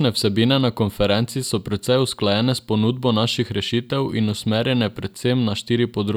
vsebine na konferenci so precej usklajene s ponudbo naših rešitev in usmerjene predvsem na štiri